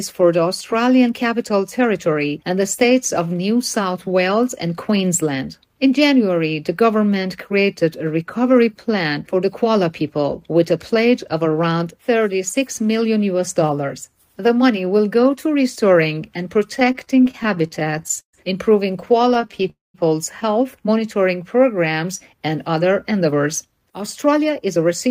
for the Australian Capital Territory and the states of New South Wales and Queensland. In January, the government created a recovery plan for the koala people with a pledge of around 36 million US dollars. The money will go to restoring and protecting habitats, improving koala people's health, monitoring programs, and other endeavors. Australia is a